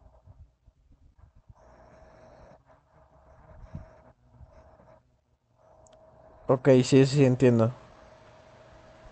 Ok, sí, sí, entiendo.